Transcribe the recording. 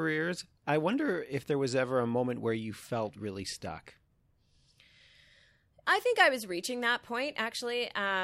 careers i wonder if there was ever a moment where you felt really stuck i think i was reaching that point actually um,